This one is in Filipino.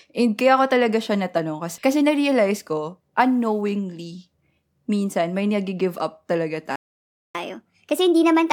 And kaya ko talaga siya natanong kasi, kasi na-realize ko, unknowingly, minsan may nag-give up talaga tayo. Kasi hindi naman